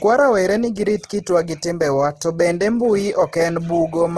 okwa rawere ni girit kitwa gi timbewa to bende mbui oken bugo